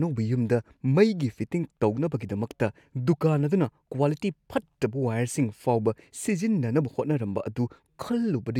ꯑꯅꯧꯕ ꯌꯨꯝꯗ ꯃꯩꯒꯤ ꯐꯤꯇꯤꯡ ꯇꯧꯅꯕꯒꯤꯗꯃꯛꯇ ꯗꯨꯀꯥꯟ ꯑꯗꯨꯅ ꯀ꯭ꯋꯥꯂꯤꯇꯤ ꯐꯠꯇꯕ ꯋꯥꯏꯌꯔꯁꯤꯡ ꯐꯥꯎꯕ ꯁꯤꯖꯤꯟꯅꯅꯕ ꯍꯣꯠꯅꯔꯝꯕ ꯑꯗꯨ ꯈꯜꯂꯨꯕꯗ